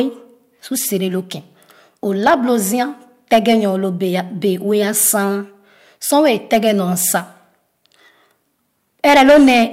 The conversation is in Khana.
sor sere lo ken o lab lo zia tere nyo lo bee ue asaan sor wɛɛ teghe nyo sa ɛrɛ lo nee